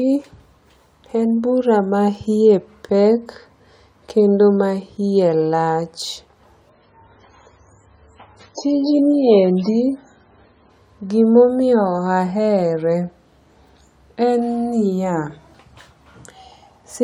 en bura ma iye pek kendo ma iye lach. Tij niendi gimomiyo ahere en niya,